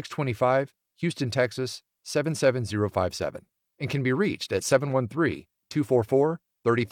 625, Houston, Texas 77057, and can be reached at 713 244